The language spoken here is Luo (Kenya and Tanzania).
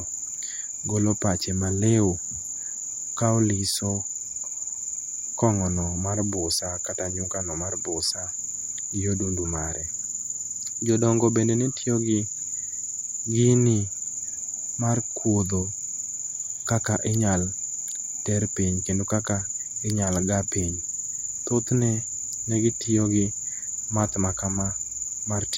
golo pache maliu ka oliso kong'ono mar busa kata nyukano mar busa gi odundo mare. Jodongo bende netio gi gini mar kuodho kaka inyal ter piny kendo kaka inyal gaa piny. Thothne negitiyogi math makamaa mar